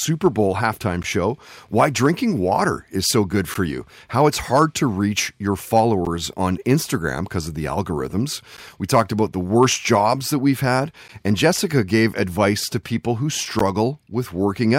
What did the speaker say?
Super Bowl halftime show. Why drinking water is so good for you. How it's hard to reach your followers on Instagram because of the algorithms. We talked about the worst jobs that we've had. And Jessica gave advice to people who struggle with working